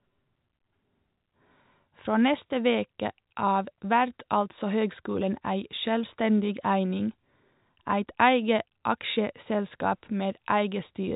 Frå neste veke av vert altså høgskulen ei sjølvstendig eining, eit eige aksjeselskap med eige styre.